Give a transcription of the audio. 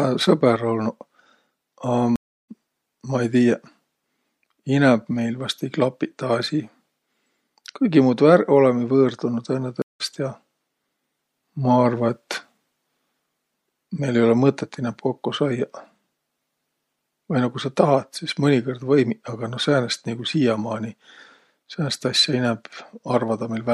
sõbõr olnuq, a ma ei tiiäq, inämb meil vaest ei klapiq taa asi. Kuigimuudu ärq olõmiq võõrdunuq tõõnõtõõsõst ja ma arva, et meil ei olõq mõtõt inämb kokko saiaq. Vai no ku sa tahat, sis mõnikõrd võimiq, aga no säänest nigu siiäqmaaniq, säänest asja inämb arvadaq meil